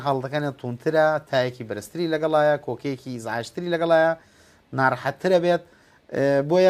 هەڵدەکانیان تونترە تایەکی بەرزتری لەگەڵایە کۆکێکی زعشتری لەگەڵایە ناڕحەتترە بێت بۆیە